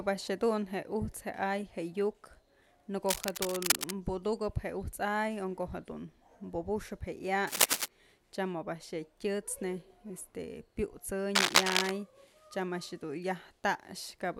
ob a'ax jedun je'e ujt's je'e a'ay je'e yuk, në ko'o jedun budukëp je'e ujt's a'ay o ko'o jedun buxëp je yax tyam ob a'ax je'e tyësnë este pyusënyë yay tyam a'ax jedun yaj tax kap